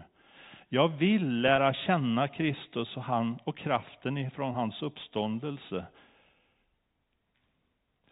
Jag vill lära känna Kristus och, han, och kraften ifrån hans uppståndelse.